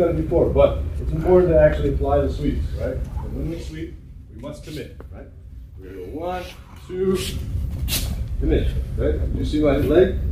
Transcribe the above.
done it before, but it's important to actually apply the sweeps, right? And when we sweep, we must commit, right? We're gonna go one, two, commit, right? You see my leg?